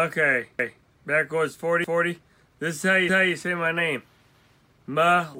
Okay, backwoods 40. This is how you say my name. Malloy.